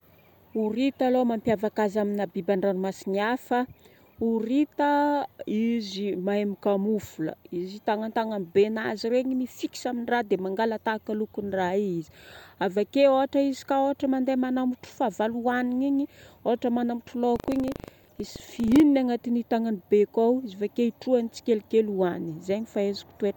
orhita alô mampiavaka azy amina biby andranomasigny hafa. Orhita izy mahay mikamoufla. Izy tagnantagnany be anazy regny mifixe amin raha de mangalatahaka lokondraha izy avakeo ôhatra izy ka ôhatra mandeha manambotro fahavalo hoaniny igny. Ôhatra manambotro lôka igny izy fihinigny agnatiny tagnany be akô. Izy avakeo itrohagny tsikelikely ihoaniny.zegny fahaizako toetry